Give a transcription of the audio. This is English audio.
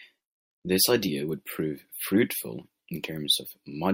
This idea would prove fruitful, in terms of